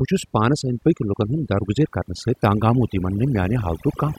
بہٕ چُھس پانس أندۍ پٕكۍ لوکن ہنٛد درگُزیر كرنہٕ سٕتۍ تنگ آمُت یمن نہٕ میانہِ حالتک كانہہ